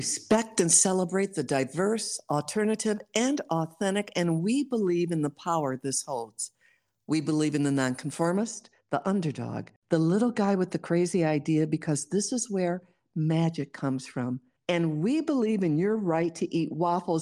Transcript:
respect and celebrate the diverse, alternative, and authentic, and we believe in the power this holds. We believe in the nonconformist, the underdog, the little guy with the crazy idea, because this is where magic comes from. And we believe in your right to eat waffles